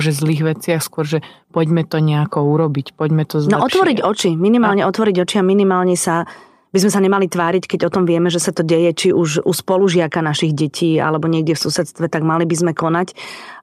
zlých veciach, skôr, že poďme to nejako urobiť, poďme to no, zlepšiť. No otvoriť oči, minimálne a... otvoriť oči a minimálne sa by sme sa nemali tváriť, keď o tom vieme, že sa to deje, či už u spolužiaka našich detí alebo niekde v susedstve, tak mali by sme konať.